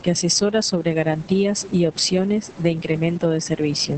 que asesora sobre garantías y opciones de incremento de servicios.